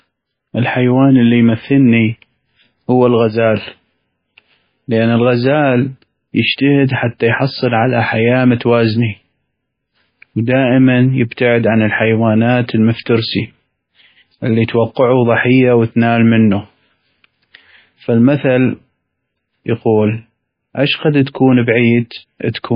الحيوان الي يمثلني هو الغزال لان الغزال يجتهد حتى يحصل على حياة متوازني ودائما يبتعد عن الحيوانات المفترسي اللي توقعو ضحية وتنال منو ، فالمثل يقول اشقد تكون ابعيد تكون